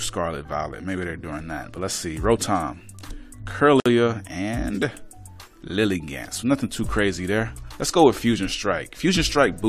Scarlet Violet. Maybe they're doing that. But let's see. Rotom, Kirlia, and Lilligant. So nothing too crazy there. Let's go with Fusion Strike. Fusion Strike